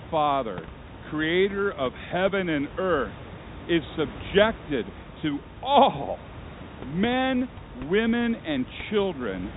Father, creator of heaven and earth, is subjected to all men, women, and children